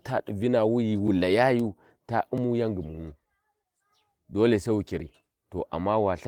di Vinawu ghi wu layayu ta umnu ya ghumunu dole sai wu kiri to amma Wa lthadi